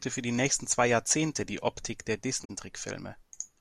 für die nächsten zwei Jahrzehnte die Optik der Disney-Zeichentrickfilme.